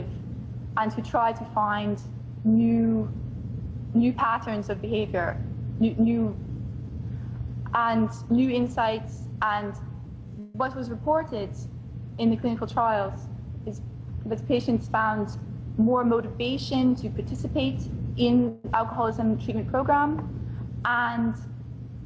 and to try to find new new patterns of behavior, new, new and new insights and what was reported in the clinical trials is that patients found more motivation to participate in alcoholism treatment program and